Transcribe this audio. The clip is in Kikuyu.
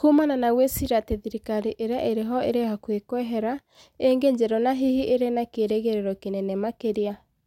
kuumana na gwĩciria atĩ thirikari ĩrĩa ĩrĩho ĩrĩ hakuhĩ kweherera ĩngĩ njerũ na hihi ĩrĩ na kerĩgĩrĩro kĩnene makĩria.